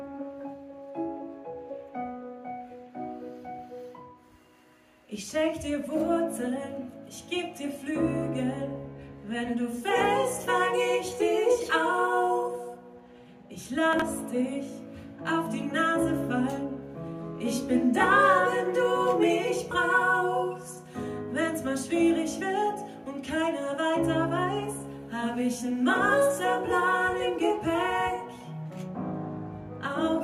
Ich schenk dir Wurzeln ich geb dir Flügel, wenn du fällst, fang ich dich auf. Ich lass dich auf die Nase fallen. Ich bin da, wenn du mich brauchst. Wenn's mal schwierig wird und keiner weiter weiß, hab ich einen Masterplan im Gepäck. Auf